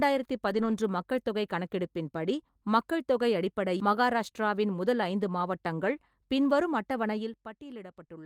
இரண்டாயிரத்து பதினொன்று மக்கள் தொகை கணக்கெடுப்பின்படி, மக்கள் தொகை அடிப்படை மகாராஷ்டிராவின் முதல் ஐந்து மாவட்டங்கள் பின்வரும் அட்டவணையில் பட்டியலிடப்பட்டுள்ளன.